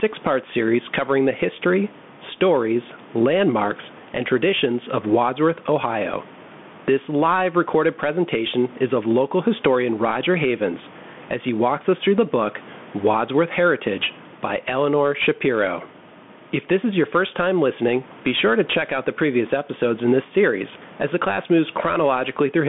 six part series covering the history, stories, landmarks, and traditions of Wadsworth, Ohio. This live recorded presentation is of local historian Roger Havens as he walks us through the book Wadsworth Heritage by Eleanor Shapiro. If this is your first time listening, be sure to check out the previous episodes in this series as the class moves chronologically through